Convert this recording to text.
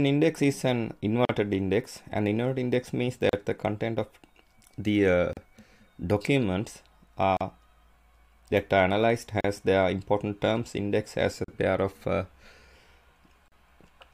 index is an inverted index. An inverted index means that the content of the uh, documents are that are analyzed has their important terms indexed as a pair of uh,